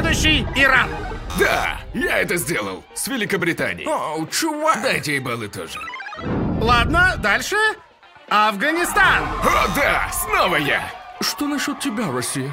Следующий — Иран. Да, я это сделал. С Великобританией. О, чувак. Дайте ей баллы тоже. Ладно, дальше. Афганистан. О, да, снова я. Что насчет тебя, Россия?